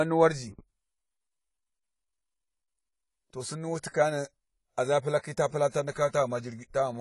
ni Warji to sinni wuti kayani a za pulakhi ta pula uninteligible ta ghuma